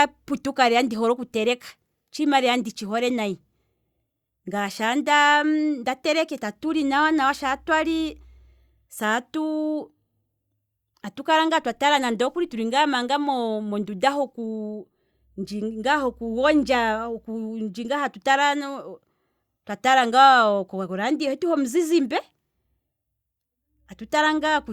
putuka ndoole oku teleka, otshiima lela nditshi hole nayi. ngaye shaa ndamana oku teleka tatu li nawa nawa, shaa twali satuu atukala ngaa twatala manga tuli mondunda hoku gondja, ndji ngaa hoku gondja, ndji nga hatu tala, twa tala oradio hetu homu zizimbe, atu tala ngaa